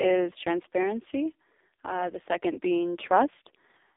is transparency, uh, the second being trust,